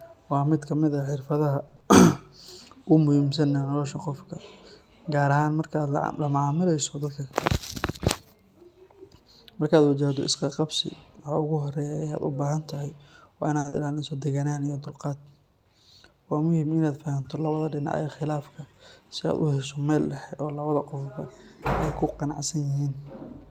waa mid ka mid ah xirfadaha ugu muhiimsan ee nolosha qofka, gaar ahaan marka aad la macaamilayso dadka kale. Marka aad wajahdo isqabqabsi, waxa ugu horreeya ee aad u baahan tahay waa in aad ilaaliso deganaan iyo dulqaad. Waa muhiim in aad fahamto labada dhinac ee khilaafka si aad u hesho meel dhexe oo labada qofba ay ku qanacsan yihiin.